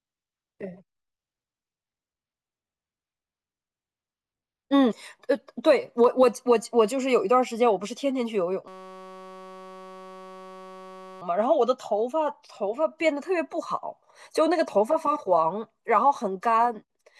对，嗯，呃，对，我我我我就是有一段时间，我不是天天去游泳嘛，然后我的头发头发变得特别不好，就那个头发发黄，然后很干，